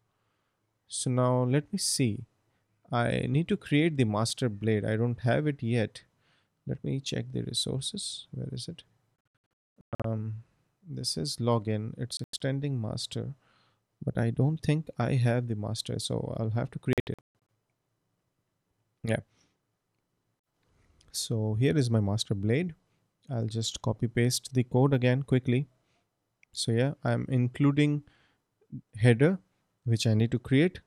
so now let me see I need to create the master blade. I don't have it yet. Let me check the resources. Where is it? Um, this is login. It's extending master, but I don't think I have the master, so I'll have to create it. Yeah. So here is my master blade. I'll just copy paste the code again quickly. So yeah, I'm including header, which I need to create